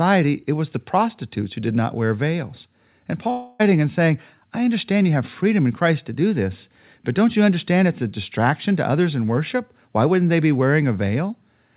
society, it was the prostitutes who did not wear veils. And Paul's writing and saying, I understand you have freedom in Christ to do this, but don't you understand it's a distraction to others in worship? Why wouldn't they be wearing a veil?